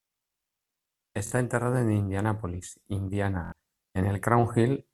Esta enterrada en Indianapolis, Indiana en el Crown Hill